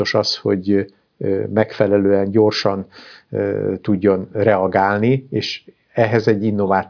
az, hogy megfelelően gyorsan tudjon reagálni, és ehhez egy